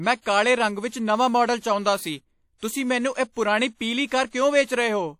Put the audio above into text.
ਮੈਂ ਕਾਲੇ ਰੰਗ ਵਿੱਚ ਨਵਾਂ ਮਾਡਲ ਚਾਹੁੰਦਾ ਸੀ। ਤੁਸੀਂ ਮੈਨੂੰ ਇਹ ਪੁਰਾਣੀ ਪੀਲੀ ਕਾਰ ਕਿਉਂ ਵੇਚ ਰਹੇ ਹੋ?